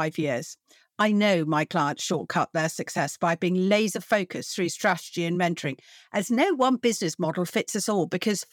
years. I know my clients shortcut their success by being laser focused through strategy and mentoring, as no one business model fits us all because